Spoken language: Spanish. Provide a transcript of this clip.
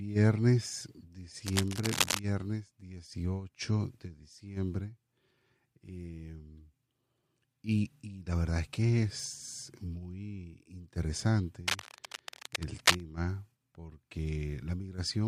viernes, diciembre, viernes 18 de diciembre. Eh, y, y, la verdad es que es muy interesante el tema porque la migración